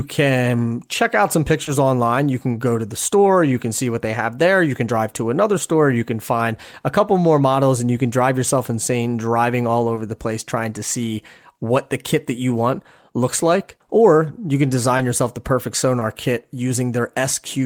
can check out some pictures online. You can go to the store. You can see what they have there. You can drive to another store. You can find a couple more models and you can drive yourself insane driving all over the place trying to see what the kit that you want looks like. Or you can design yourself the perfect Sonor kit using their